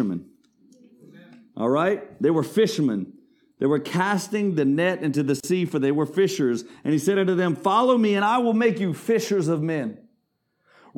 All right? They were fishermen. They were casting the net into the sea, for they were fishers. And he said unto them, Follow me, and I will make you fishers of men.